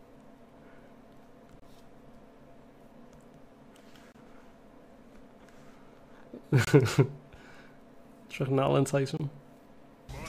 Try not to entice him.